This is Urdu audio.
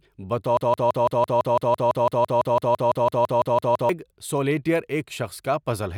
بطور پیگ سولیٹیئر ایک شخص کا پزل